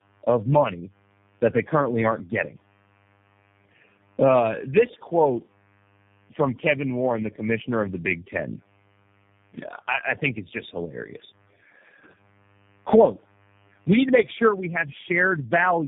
of money that they currently aren't getting. Uh, this quote from Kevin Warren, the commissioner of the Big Ten, I, I think it's just hilarious. Quote We need to make sure we have shared values,